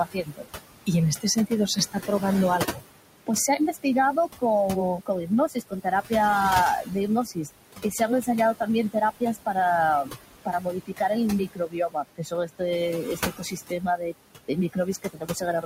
paciente. ¿Y en este sentido se está probando algo? Pues se ha investigado con, con, hipnosis, con terapia de hipnosis, y se han ensayado también terapias para para modificar el microbioma, que son este, este ecosistema de, de microbios que tenemos en el